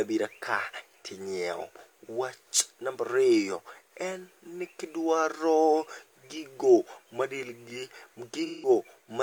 ibirabira ka tinyiewo. Wach nambariyo en ni kidwaro gigo madil gi gigo